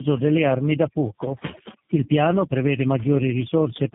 delle armi da fuoco il piano prevede maggiori risorse per